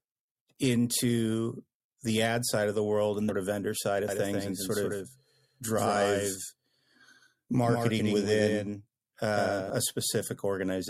into the ad side of the world. And of vendor side of things and sort of drive marketing within uh, a specific